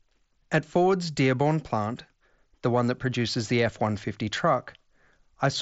At Ford's Dearborn plant, the one that produces the F 150 truck, I saw